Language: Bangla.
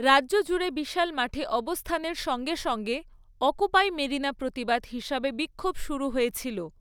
রাজ্য জুড়ে বিশাল মাঠে অবস্থানের সঙ্গে সঙ্গে অকুপাই মেরিনা প্রতিবাদ হিসাবে বিক্ষোভ শুরু হয়েছিল।